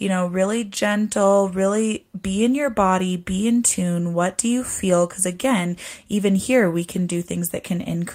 you know, really gentle, really be in your body, be in tune. What do you feel? Because again, even here, we can do things that can increase